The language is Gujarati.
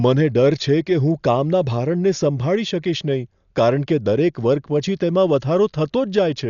મને ડર છે કે હું કામના ભારણને સંભાળી શકીશ નહીં, કારણ કે દરેક વર્ગ પછી તેમાં વધારો થતો જ જાય છે.